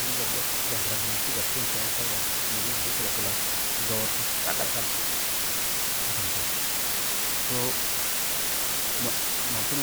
ga hurathuna wuya arkura ku sakalkal kul ga ba maja azuba kulakula gawarku sakalkal mtumtu